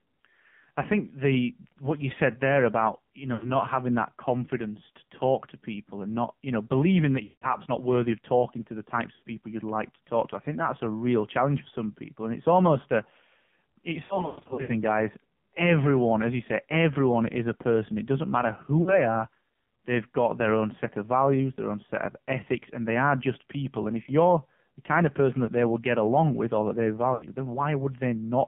I think the what you said there about you know not having that confidence to talk to people and not you know believing that perhaps not worthy of talking to the types of people you'd like to talk to. I think that's a real challenge for some people, and it's almost a it's almost a listen, guys. Everyone, as you say, everyone is a person. It doesn't matter who are. They've got their own set of values, their own set of ethics, and they are just people. And if you're the kind of person that they will get along with or that they value, then why would they not